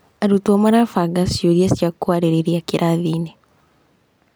Arutwo marabanga ciũria cia kũarĩrĩria kĩrathi-inĩ.